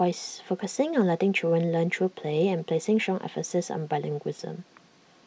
focusing on letting children learn through play and placing strong emphasis on bilingualism